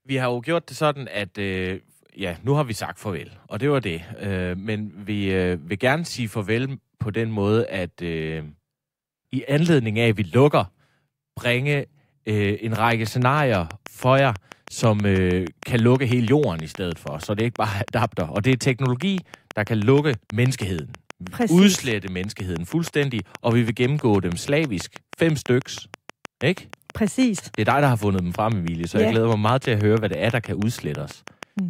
vi har jo gjort det sådan, at øh, ja, nu har vi sagt farvel, og det var det. Øh, men vi øh, vil gerne sige farvel på den måde, at øh, i anledning af, at vi lukker, bringe øh, en række scenarier for jer, som øh, kan lukke hele jorden i stedet for. Så det er ikke bare adapter. Og det er teknologi, der kan lukke menneskeheden. Præcis. Udslette menneskeheden fuldstændig, og vi vil gennemgå dem slavisk. Fem styks. Ikke? Præcis. Det er dig, der har fundet dem frem, Emilie, så ja. jeg glæder mig meget til at høre, hvad det er, der kan udslætte os. Mm.